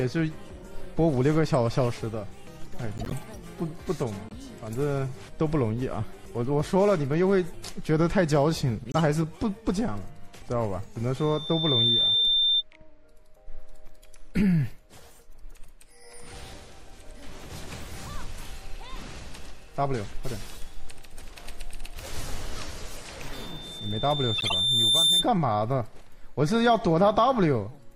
是。播五六个小小时的，哎，你们不不懂，反正都不容易啊。我我说了，你们又会觉得太矫情，那还是不不讲，知道吧？只能说都不容易啊。W 快点，你没 W 是吧？扭半天干嘛的？我是要躲他 W，